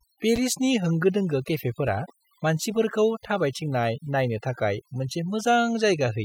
पेरिसनि होंगो-दोंगो केफेफोरा मानसिफोरखौ थाबायथिंनाय नायनो थाखाय मोनसे मोजां जायगा